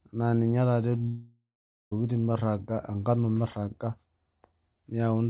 naa ninye taata intokiting mirraga, enkano mirraga. Neyauni